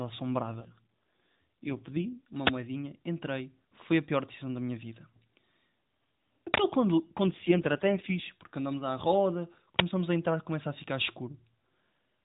assombrada. Eu pedi uma moedinha, entrei, foi a pior decisão da minha vida. Aquilo quando, quando se entra até é fixe, porque andamos à roda, começamos a entrar, começa a ficar escuro.